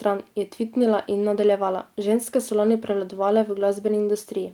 stran," je tvitnila in nadaljevala: "Ženske so lani prevladovale v glasbeni industriji.